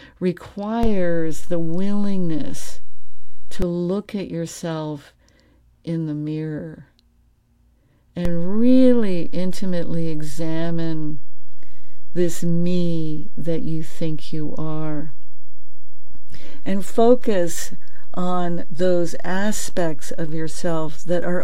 requires the willingness to look at yourself in the mirror and really intimately examine this me that you think you are. And focus on those aspects of yourself that are